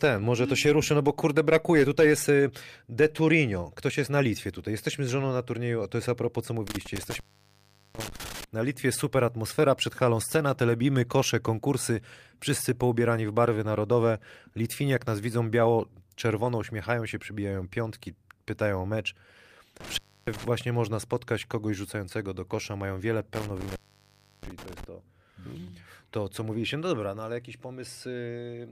ten, może to się ruszy, no bo kurde brakuje. Tutaj jest y, De Turinio, ktoś jest na Litwie tutaj. Jesteśmy z żoną na turnieju, to jest a propos co mówiliście, na Litwie, super atmosfera, przed halą scena, telebimy, kosze, konkursy, wszyscy poubierani w barwy narodowe. Litwini jak nas widzą biało, czerwono, uśmiechają się, przybijają piątki, pytają o mecz. właśnie można spotkać kogoś rzucającego do kosza, mają wiele to to co mówiliście, no dobra, no ale jakiś pomysł, yy,